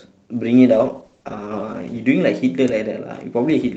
bring it out uh you doing like hitler like that lah you probably a